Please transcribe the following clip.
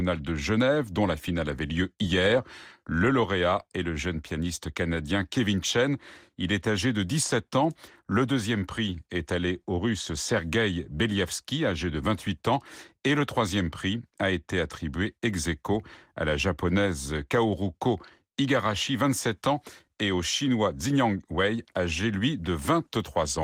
de Genève dont la finale avait lieu hier. Le lauréat est le jeune pianiste canadien Kevin Chen. Il est âgé de 17 ans. Le deuxième prix est allé au russe Sergei Beliavski, âgé de 28 ans. Et le troisième prix a été attribué ex aequo à la japonaise Kaoruko Igarashi, 27 ans, et au chinois Xinyang Wei, âgé lui de 23